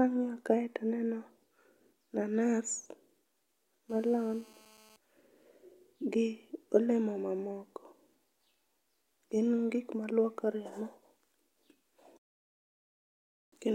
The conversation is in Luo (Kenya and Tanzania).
kang'iyo kae to aneno mananas, melon gi olemo mamoko. Gin gik maduoko remo kendo